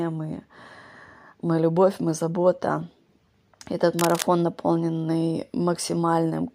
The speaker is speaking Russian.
мы, мы любовь, мы забота. Этот марафон, наполненный максимальным